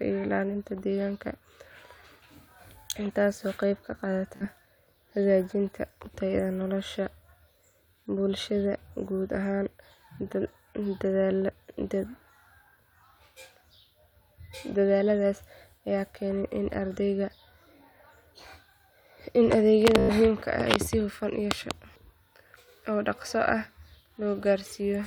iyo ilaalinta deegaanka taasoo ka qayb qaadata hagaajinta tayada nolosha bulshada guud ahaan dadaalladaas ayaa keenay in adeegyada muhiimka ah si hufan oo dhaqso leh loo gaarsiiyo